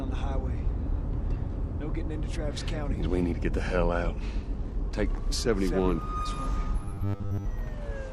on the highway. No getting into Travis County. we need to get the hell out. Take 71. Seven.